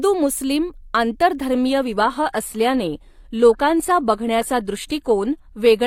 हिंदूमुस्लिम' आंतरधर्मीय विवाह असल्याने लोकांचा बघण्याचा दृष्टीकोन वेगळा